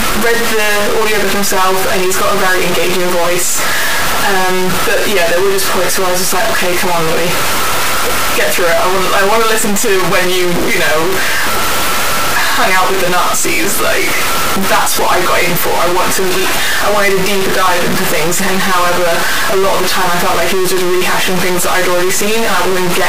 read the audiobook himself and he's got a very engaging voice. Um, but yeah, there were just points where I was just like, okay, come on, Louis, get through it. I want I want to listen to when you you know hung out with the Nazis. Like that's what I got in for. I want to I wanted a deeper dive into things. And however, a lot of the time I felt like he was just rehashing things that I'd already seen, and I wasn't